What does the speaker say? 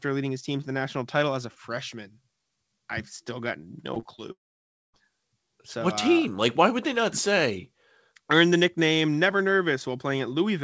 leading his team to the national title as a freshman. I've still got no clue. So What uh, team? Like why would they not say? Earned the nickname Never Nervous while playing at Louisville